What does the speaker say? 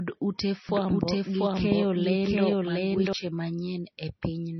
ute fwambo gi keyo lendo mag weche manyien e pinyno